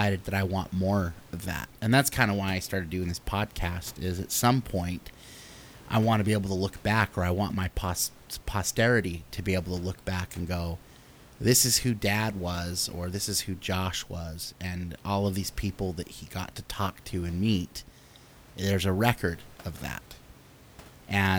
decided that I want more of that. And that's kind of why I started doing this podcast is at some point I want to be able to look back, or I want my pos- posterity to be able to look back and go, this is who dad was, or this is who Josh was, and all of these people that he got to talk to and meet. There's a record of that. And